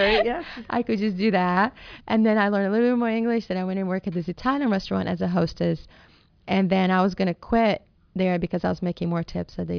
Very, yes. I could just do that. And then I learned a little bit more English. Then I went and worked at this Italian restaurant as a hostess. And then I was going to quit there because I was making more tips at the